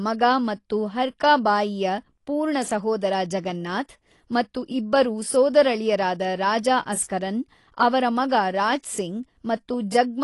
ಮಗ ಮತ್ತು ಹರ್ಕಾ ಬಾಯಿಯ ಪೂರ್ಣ ಸಹೋದರ ಜಗನ್ನಾಥ್, ಮತ್ತು ಇಬ್ಬರು ಸೋದರಳಿಯರಾದ ರಾಜಾ ಅಸ್ಕರನ್ ಅವರ ಮಗ ರಾಜ್ ಸಿಂಗ್ ಮತ್ತು ಜಗ್ಮಲ್